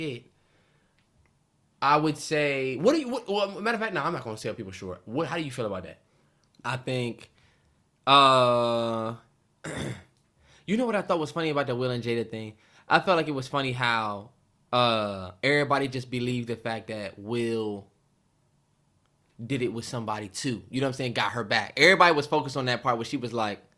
shit. I would say, what do you? What, well, matter of fact, no, I'm not gonna sell people short. What? How do you feel about that? I think, uh, you know what I thought was funny about the Will and Jada thing. I felt like it was funny how uh everybody just believed the fact that Will did it with somebody too. You know what I'm saying? Got her back. Everybody was focused on that part where she was like,